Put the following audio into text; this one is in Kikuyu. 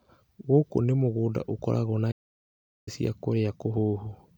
Ngũkũ nĩ mũgũnda ũkoragwo na cia kũrĩa kũhũhũ